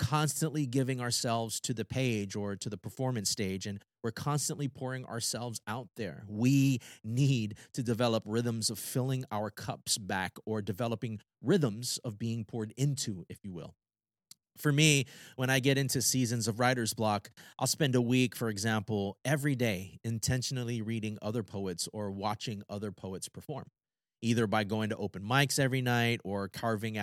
constantly giving ourselves to the page or to the performance stage, and we're constantly pouring ourselves out there. We need to develop rhythms of filling our cups back or developing rhythms of being poured into, if you will. For me, when I get into seasons of writer's block, I'll spend a week, for example, every day intentionally reading other poets or watching other poets perform either by going to open mics every night or carving